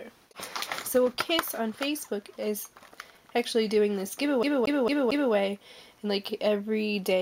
So a Kiss on Facebook is actually doing this giveaway and like every day